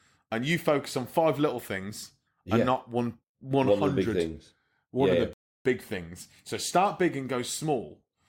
And you focus on five little things and not one, 100. One of the big things. One yeah, of the big things. So start big and go small